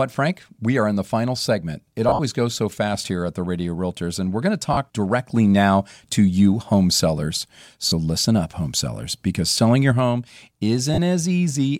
what, Frank? We are in the final segment. It always goes so fast here at the Radio Realtors, and we're going to talk directly now to you home sellers. So listen up, home sellers, because selling your home isn't as easy